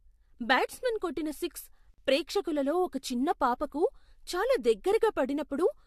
batsman కొట్టిన six ప్రేక్షకులలో ఒక చిన్న పాపకు చాలా దగ్గరగా పడినప్పుడు